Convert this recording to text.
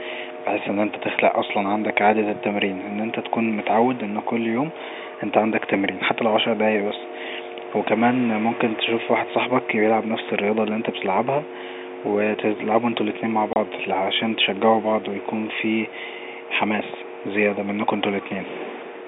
بحيث ان انت تخلق اصلا عادة للتمرين ان انت تكون متعود ان كل يوم انت عندك تمرين حتى لو عشر دقايق بس وكمان تشوف واحد صاحبك بيلعب نفس الرياضة اللي انت بتلعبها وتلعبو انتو الاتنين مع بعض علشان تشجعو بعض ويكون في حماس زيادة منكو انتو الاتنين